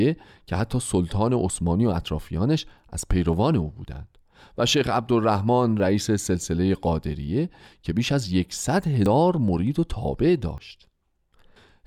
که حتی سلطان عثمانی و اطرافیانش از پیروان او بودند و شیخ عبدالرحمن رئیس سلسله قادریه که بیش از یکصد هزار مرید و تابع داشت